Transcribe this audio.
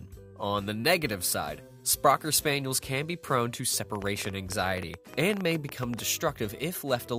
On the negative side, Sprocker Spaniels can be prone to separation anxiety and may become destructive if left